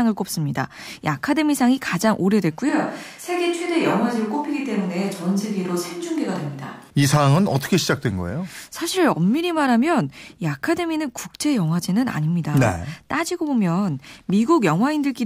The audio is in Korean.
꼽습니다. 아카데미상이 가장 오래됐고요. 세계 최대 영화제로 꼽히기 때문에 전 세계로 생중계가 됩니다. 이상황은 어떻게 시작된 거예요? 사실 엄밀히 말하면 이 아카데미는 국제 영화제는 아닙니다. 네. 따지고 보면 미국 영화인들끼리